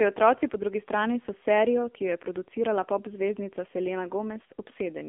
otroci, po drugi strani, so s serijo, ki jo je producirala pop zvezdnica Selena Gomez, obsedeni.